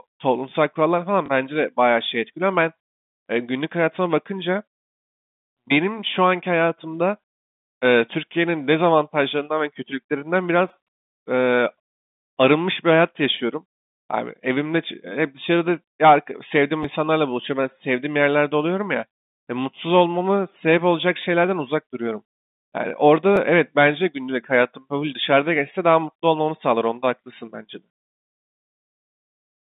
toplumsal kurallar falan bence de bayağı şey etkiliyor. Ben e, günlük hayatıma bakınca benim şu anki hayatımda e, Türkiye'nin dezavantajlarından ve kötülüklerinden biraz e, arınmış bir hayat yaşıyorum. Abi evimde ç- hep dışarıda ya, arka- sevdiğim insanlarla buluşuyorum. Ben sevdiğim yerlerde oluyorum ya. E, mutsuz olmamı sebep olacak şeylerden uzak duruyorum. Yani orada evet bence günlük hayatım böyle dışarıda geçse daha mutlu olmamı sağlar. Onda haklısın bence de.